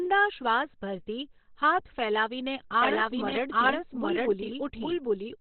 ઊંડા શ્વાસ ભરતી, હાથ ફેલાવીને આળસ મરડતી બુલબુલી ઊઠી.